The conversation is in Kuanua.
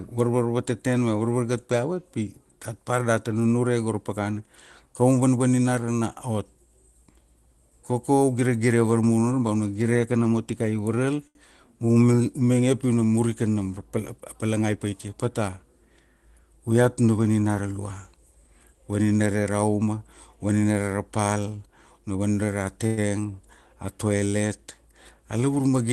varvateten varvaragat pa iavat pi dat par data nunure go ra pakana. Koum vanvaninara na ot. Koko u gire gire varmur ba una gire nomo tikai i varal ma u mainge pi una mur ika nam ra pala- palanaga i paitia. Pata, u iat una vaninara lua. Vaninare ra uma, vaninere ra pal, una vaninere ra teng, a tuelet, a lavur magit